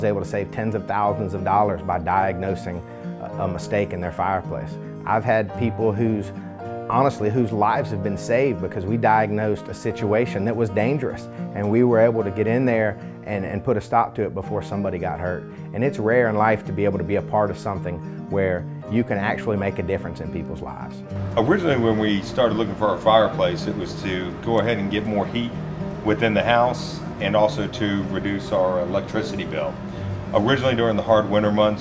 able to save tens of thousands of dollars by diagnosing a, a mistake in their fireplace. I've had people whose honestly, whose lives have been saved because we diagnosed a situation that was dangerous and we were able to get in there and, and put a stop to it before somebody got hurt. And it's rare in life to be able to be a part of something where you can actually make a difference in people's lives. Originally, when we started looking for our fireplace, it was to go ahead and get more heat within the house and also to reduce our electricity bill. Originally, during the hard winter months,